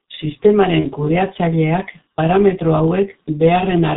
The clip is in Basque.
Sistemaren kudeatzaileak parametro hauek beharren